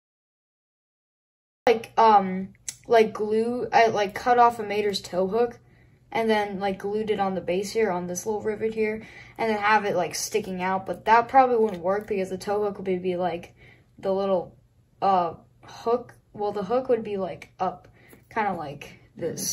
like um like glue I uh, like cut off a Mater's tow hook and then like glued it on the base here on this little rivet here and then have it like sticking out, but that probably wouldn't work because the tow hook would be like the little uh hook well the hook would be like up kind of like this